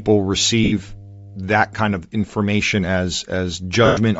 people receive that kind of information as as judgment